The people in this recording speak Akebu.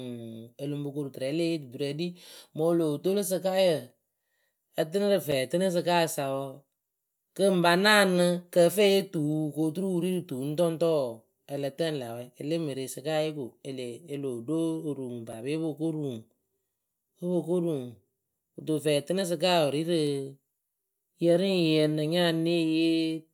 o luŋ po koru tɨrɛ le eyee duturǝ ɖi mɨŋ o loo toolu sɩkaayǝ ǝ tɨnɨ rɨ fɛɛtɨnɨsɩkaasa wǝǝ kɨ ŋ pa naanɨ kɨ ǝ fɨ e yee tuu ko turu wɨ ri rɨ tuu ŋtɔŋtɔ wǝǝ ǝ lǝ tǝǝnɨ lä wɛ e le mɨ ree sɩkaaye ko e lee o loo ɖo oru ŋwɨ paape o po ko ru ŋwɨ o po ko ru ŋwɨ kɨto fɛɛtɨnɨsɩkaawǝ wɨ ri rɨ, yǝ rɨŋ yǝ na nya a née yee